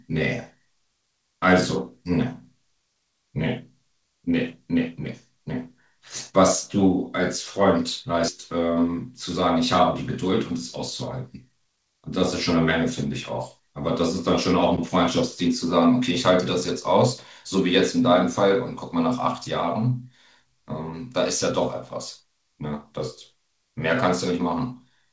Nee. Also, nee, nee, nee, nee, nee. nee. Was du als Freund leisten ist ähm, zu sagen, ich habe die Geduld und es auszuhalten. Und das ist schon eine Menge, finde ich auch. Aber das ist dann schon auch ein Freundschaftsdienst zu sagen, okay, ich halte das jetzt aus, so wie jetzt in deinem Fall, und guck mal nach acht Jahren, ähm, da ist ja doch etwas. Ne? Das, mehr kannst du nicht machen.